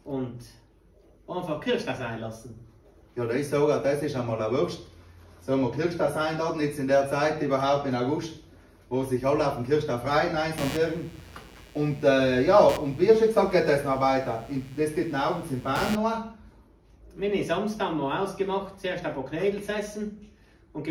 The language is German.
und einfach Kirchstag sein lassen. Ja, das ist sogar, das ist einmal eine Wurst. Sollen wir Kirchstag sein dort, nicht in der Zeit, überhaupt im August, wo sich alle auf den Kirchstag freien, eins und dürfen. Und äh, ja, und wie schon gesagt, geht das noch weiter. Das geht abends in Bern noch. Wir haben Samstag noch ausgemacht, zuerst ein paar Knödel essen und